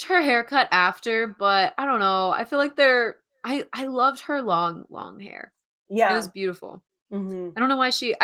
her haircut after, but I don't know. I feel like they're. I, I loved her long, long hair. Yeah, it was beautiful. Mm-hmm. I don't know why she.